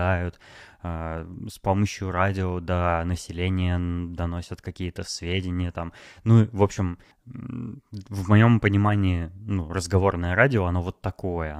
обсуждают. А, с помощью радио до населения доносят какие-то сведения там. Ну, в общем, в моем понимании, ну, разговорное радио, оно вот такое,